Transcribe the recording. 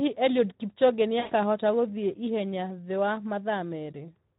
Eliud Kipchoge ni akahota gũthie ihenya na thi wa mathaa meri?